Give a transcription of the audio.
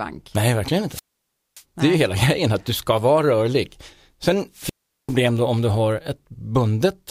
bank? Nej, verkligen inte. Nej. Det är ju hela grejen, att du ska vara rörlig. Sen problem då om du har ett bundet